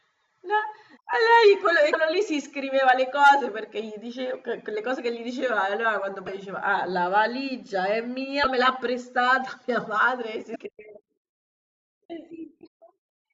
No? Allora, gli- quello, e quello lì si scriveva le cose perché gli dicevo, que- quelle cose che gli diceva, allora quando diceva, ah, la valigia è mia, me l'ha prestata mia madre, e si scriveva. E si